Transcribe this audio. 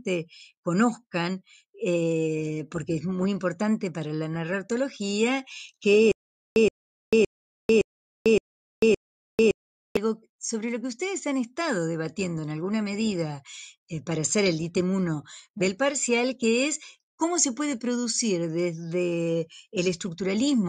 conozcan eh, porque es muy importante para la narratología, que algo sobre lo que ustedes han estado debatiendo en alguna medida eh, para hacer el ditemuno del parcial, que es cómo se puede producir desde el estructuralismo